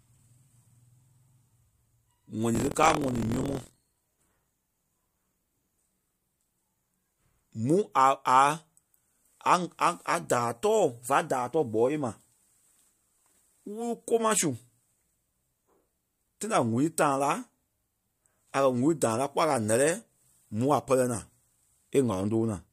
ŋ̀ɔnii ti káa a ŋɔni nyɔmɔɔ. Mûu a- aa- a- a- a- daa tɔɔ va daa tɔɔ kpɔɔi yée ma. Wúru kôma su. Tãi ta ŋ̀úrui tãɣa lá. A kɛ̀ ŋ̀úrui dãɣa lá kpɔ́ a kɛ̀ a lɛlɛ mûu a pɛlɛ naa e ŋ̀áloŋ tóo naa.